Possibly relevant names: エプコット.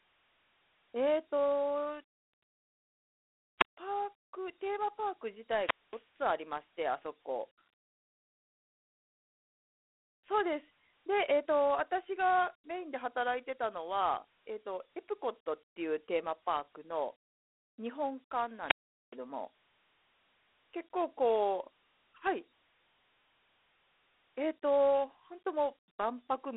えっと、パーク、テーマパーク自つありまして、あそこ。そうです。で、えっと、私がメインで働いてたのは、えっと、エプコットっていうテーマパークの日本館なども、結構こう、はい。えっと、本当もう万博